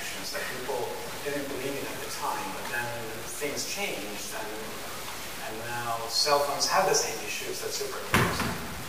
connections that people didn't believe in at the time, but then things changed, and, and now cell phones have the same issues that supercomputers have.